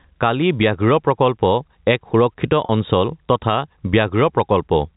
কালি ব্যাঘ্ৰ প্ৰকল্প এক সুৰক্ষিত অঞ্চল তথা ব্যাঘ্ৰ প্ৰকল্প।